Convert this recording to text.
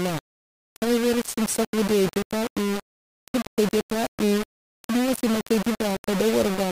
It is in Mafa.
mbèla a nkè nwar sam nsak wudai ndè mpa bi, kib nkè ndè mpa bi nkèma matsi man nkè ndè ba nkè ndè nwar ba